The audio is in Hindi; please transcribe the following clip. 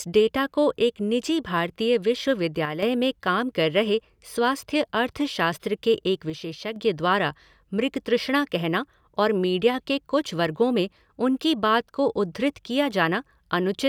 डेटा को एक निजी भारतीय विश्वविद्यालय में काम कर रहे स्वास्थ्य अर्थशास्त्र के एक विशेषज्ञ द्वारा मृगतृष्णा कहना और मीडिया के कुछ वर्गों में उनकी बात को उद्धृत किया जाना अनुचित